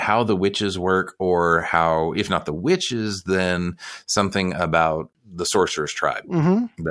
how the witches work, or how, if not the witches, then something about the sorcerer's tribe. Mm-hmm. That